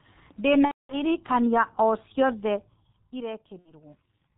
ndĩna iririkania o ciothe irekĩrirwo